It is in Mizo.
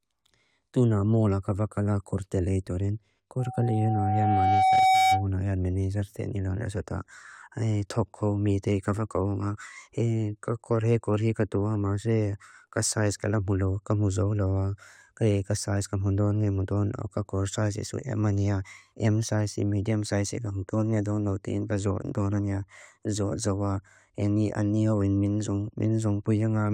Tūna mōla kavakalā kūrtelei tūrin. Tūna mōla kavakalā kūrtelei tūrin. Kūrtelei yunā yan māni saiz mūla hūnā yan meni zarteni lāni asata. Kūrtelei yunā yan māni saiz mūla hūnā yan meni zarteni lāni asata. Anei tokho mītei kavakalūnga. Anei tokho mītei kavakalūnga. E kakorhe korhi katoa māzei kasaiz kala mūla hūnā. E kakorhe korhi katoa māzei kasaiz kala mūla hūnā. Anei tokho mītei